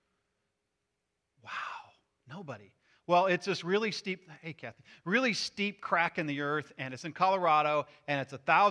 Wow Nobody. Well, it's this really steep, hey, Kathy, really steep crack in the earth, and it's in Colorado, and it's a thousand